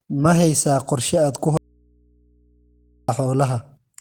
Ma haysaa qorshe aad ku xoolaha?